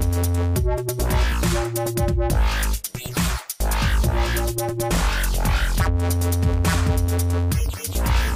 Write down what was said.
Thank you.